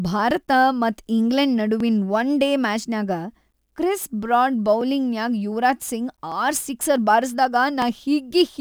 ಭಾರತ ಮತ್ ಇಂಗ್ಲೆಂಡ್ ನಡುವಿನ್‌ one day ಮ್ಯಾಚ್‌ನ್ಯಾಗ ಕ್ರಿಸ್ ಬ್ರಾಡ್ ಬೌಲಿಂಗ್‌ನ್ಯಾಗ್ ಯುವರಾಜ್‌ ಸಿಂಗ್‌ ಆರ್‌ ಸಿಕ್ಸರ್‌ ಬಾರಸ್ದಾಗ ನಾ ಹಿಗ್ಗಿ